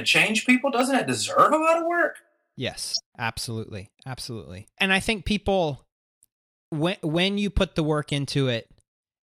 to change people, doesn't it deserve a lot of work? Yes, absolutely, absolutely. And I think people, when when you put the work into it,